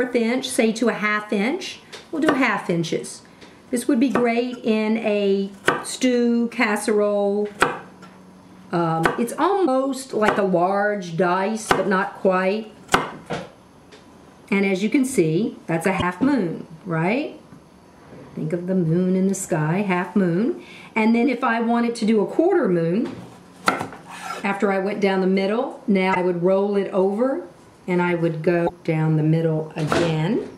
inch, say to a half inch. We'll do half inches. This would be great in a stew, casserole, um, it's almost like a large dice, but not quite. And as you can see, that's a half moon, right? Think of the moon in the sky, half moon. And then if I wanted to do a quarter moon, after I went down the middle, now I would roll it over and I would go down the middle again.